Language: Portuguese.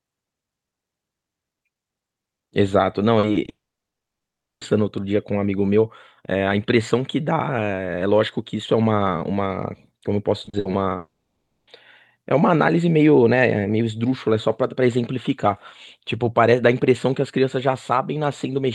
Exato, não, e, conversando outro dia com um amigo meu, é, a impressão que dá, é, é lógico que isso é uma, uma, como eu posso dizer, uma, é uma análise meio, né, meio esdrúxula, é só pra pra exemplificar, tipo, parece, dá a impressão que as crianças já sabem nascendo mexer